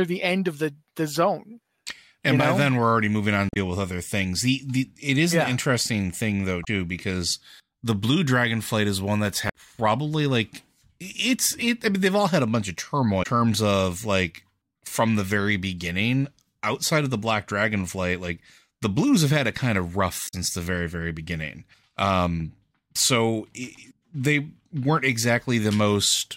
the end of the the zone. And by know? then we're already moving on deal with other things. The, the it is yeah. an interesting thing though too because the blue Dragon Flight is one that's probably like it's it. I mean they've all had a bunch of turmoil, terms of like from the very beginning, outside of the black Dragon Flight, like the blues have had a kind of rough since the very very beginning. Um, so they weren't exactly the most